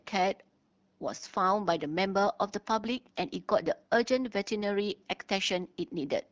cat was found by the member of the public and it got the urgent veterinary attention it needed